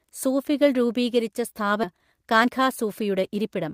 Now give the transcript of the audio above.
സൂഫികൾ രൂപീകരിച്ച സ്ഥാപനമാണ് കാൻഘ സൂഫി യുടെ ഇരിപ്പിടം.